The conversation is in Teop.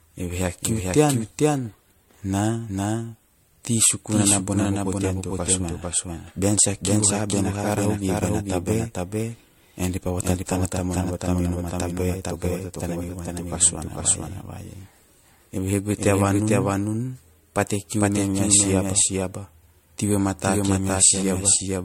Evehe a kiu tean na tei suku nana bona popo tean teo kasuana, bean sa kiu ha bean a karahu ge bean a tabae ean re pa vatatana tamuana, bata minom a tabae to kahi vatatana mivan teo kasuana vai. Evehe goe tea vanun, pate kiu mea meha si aba, tei vamata ke mea si